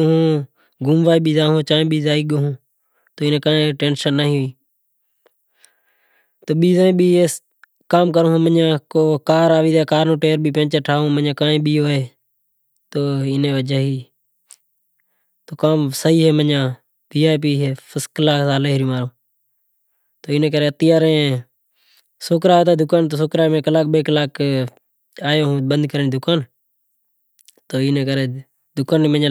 گھوموا بھی زائوں تو چاں بھی ٹینشن نہیں۔ تو بیزا بھی کام کروں، کار آوی زائے تو کار نو بھی ٹیر ٹھائوں ایم وجہ کہ کام صحیح اہے وی آئی پی اہے فرسٹ کلاس ہلے ریو تو سوکرا ہتا دکان ماتھے کلاک بئے کلاک آیو تو دکان نی